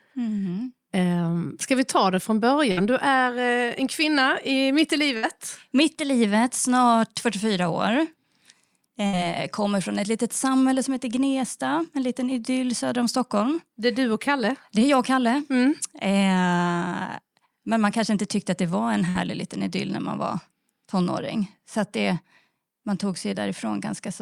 Mm. Ska vi ta det från början? Du är eh, en kvinna i, mitt i livet. Mitt i livet, snart 44 år. Eh, kommer från ett litet samhälle som heter Gnesta, en liten idyll söder om Stockholm. Det är du och Kalle? Det är jag och Kalle. Mm. Men man kanske inte tyckte att det var en härlig liten idyll när man var tonåring. Så att det man tog sig därifrån ganska så